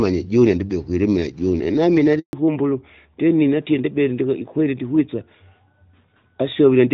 june ndibea ukwilimile june, namina lilikumbulu, ndinine atie ndibee ndeke ikweli ndikwisa asyovile